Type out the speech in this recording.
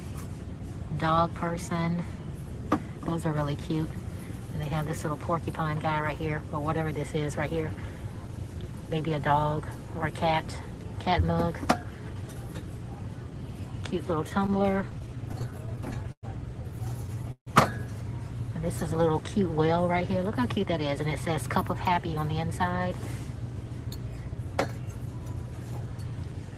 dog person. Those are really cute. And they have this little porcupine guy right here, or whatever this is right here. Maybe a dog or a cat, cat mug. Cute little tumbler. This is a little cute whale right here. Look how cute that is. And it says Cup of Happy on the inside.